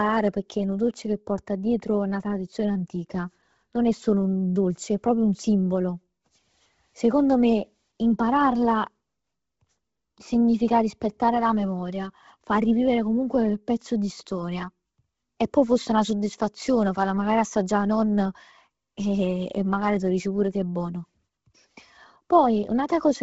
imparare pecchè è nu dolce che porta dietro una tradizione antica. Nun è sul nu dolce, è anche un simbolo. Secondo me impararla significa rispettare la memoria, far rivivere comunque quel pezzo di storia e poj foss 'na soddisfazione farla magari assaggià 'a nonna e magari t' dice pur che è bona. Poi n'ata cosa